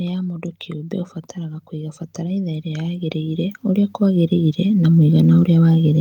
kiũmbe Ũũ ũbaraga kũiga fatalaitha ĩrĩa yagĩrĩire ũrĩa kwagĩrĩire na mũigana ũrĩa wagĩrĩire